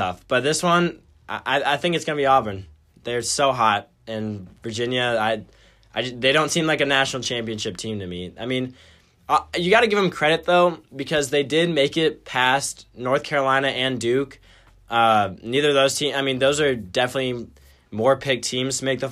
tough, but this one, I I think it's going to be Auburn. They're so hot, and Virginia, I, I they don't seem like a national championship team to me. I mean. Uh, you got to give them credit though because they did make it past North Carolina and Duke. Uh, neither of those teams. I mean, those are definitely more picked teams to make the